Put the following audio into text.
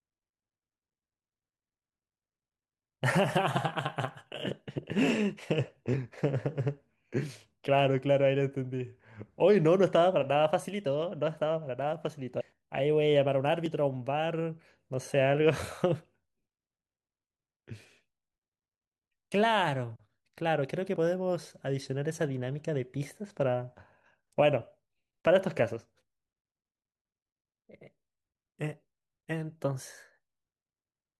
Claro, claro, ahí lo entendí. Hoy no, no estaba para nada facilito. ¿eh? No estaba para nada facilito. ahí voy a llamar a un árbitro, a un bar, no sé, algo. Claro, claro, creo que podemos adicionar esa dinámica de pistas para, bueno, para estos casos. Eh, Entonces.